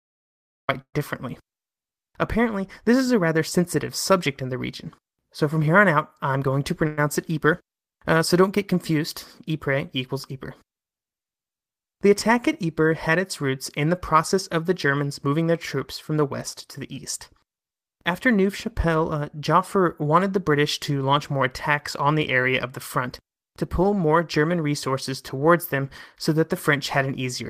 quite differently. Apparently, this is a rather sensitive subject in the region. So from here on out, I'm going to pronounce it Ypres, uh, so don't get confused. Ypres equals Ypres. The attack at Ypres had its roots in the process of the Germans moving their troops from the west to the east. After Neuve Chapelle, uh, Joffre wanted the British to launch more attacks on the area of the front, to pull more German resources towards them so that the French had an easier